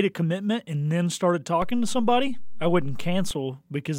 a commitment and then started talking to somebody, I wouldn't cancel because